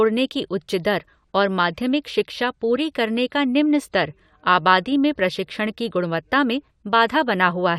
छोड़ने की उच्च दर और माध्यमिक शिक्षा पूरी करने का निम्न स्तर, आबादी में प्रशिक्षण की गुणवत्ता में बाधा बना हुआ